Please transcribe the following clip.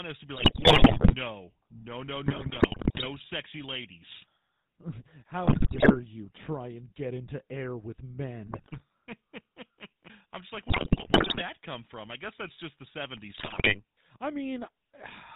has to be like, whoa, no, no, no, no, no, no sexy ladies. How dare you try and get into air with men? I'm just like, what? Where did that come from? I guess that's just the 70s talking. I mean,